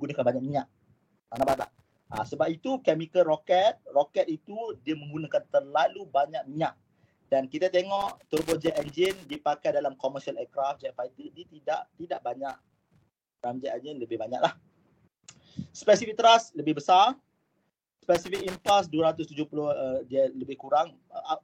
menggunakan banyak minyak. Ha, nampak tak? Ha, sebab itu chemical rocket, rocket itu dia menggunakan terlalu banyak minyak. Dan kita tengok turbojet engine dipakai dalam commercial aircraft, jet fighter, dia tidak tidak banyak. Ramjet engine lebih banyak lah. Specific thrust lebih besar. Specific impulse 270 uh, dia lebih kurang. Uh,